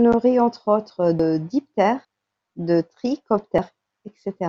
nourrit entre autres de diptères, de trichoptères etc.